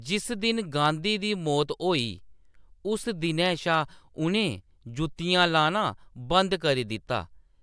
जिस दिन गांधी दी मौत होई उस दिनै शा उʼनें जुत्तियां लाना बंद करी दित्ता